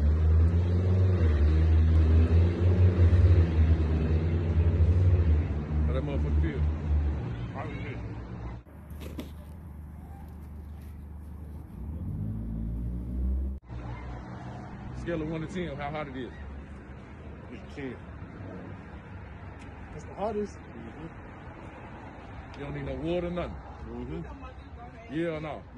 field. Scale of 1 to 10, how hot it is. It's 10. That's the hottest. Mm -hmm. You don't need no water, nothing. Mm -hmm. Yeah or no?